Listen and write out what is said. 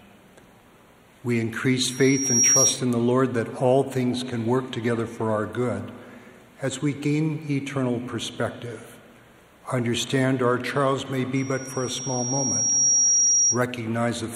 We increase faith and trust in the Lord that all things can work together for our good as we gain eternal perspective Understand our trials may be but for a small moment. Recognize